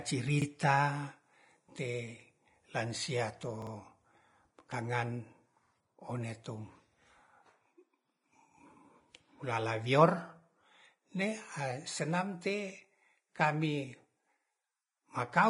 mocacirita te lansia to kangan one to lalawior ne senam te kami makausta